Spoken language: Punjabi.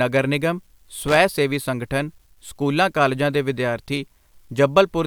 ਨਗਰ ਨਿਗਮ, ਸਵੈ ਸੇਵੀ ਸੰਗਠਨ, ਸਕੂਲਾਂ ਕਾਲਜਾਂ ਦੇ ਵਿਦਿਆਰਥੀ, ਜਬਲਪੁਰ